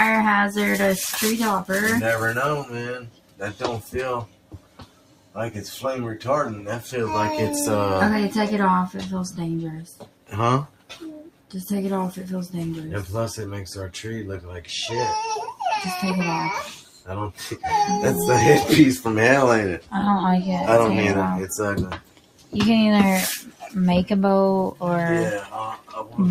hazard a tree topper. You never know, man. That don't feel like it's flame retardant. That feels like it's uh Okay, take it off. It feels dangerous. Huh? Just take it off. It feels dangerous. And plus, it makes our tree look like shit. Just take it off. I don't think that's the headpiece from hell, ain't it? I don't like it. I don't either. It it's ugly. You can either make a bow or yeah, I, I